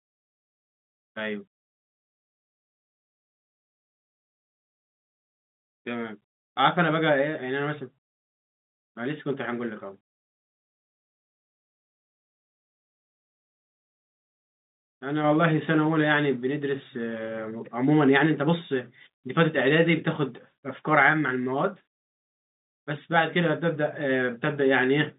ايوه تمام عارف انا بقى ايه يعني انا مثلا انا لسه كنت هنقول لك اهو انا والله سنه اولى يعني بندرس آه، عموما يعني انت بص دي فتره اعدادي بتاخد افكار عامه عن المواد بس بعد كده بتبدا آه، بتبدا يعني ايه